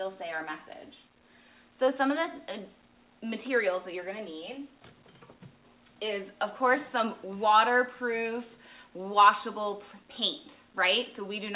say our message. So some of the uh, materials that you're gonna need is, of course, some waterproof washable paint, right? So we do